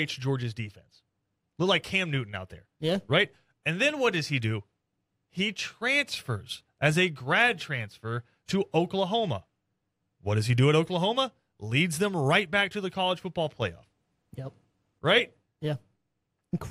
Georgia's defense. Look like Cam Newton out there. Yeah. Right. And then what does he do? He transfers as a grad transfer to Oklahoma. What does he do at Oklahoma? Leads them right back to the college football playoff right? Yeah.